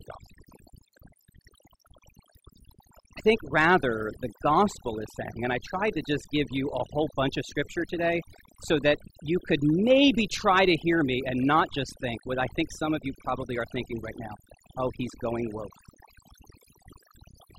gospel. I think rather the gospel is saying, and I tried to just give you a whole bunch of scripture today so that you could maybe try to hear me and not just think what I think some of you probably are thinking right now oh, he's going woke.